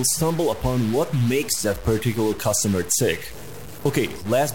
stumble upon what makes that particular customer tick. Okay, last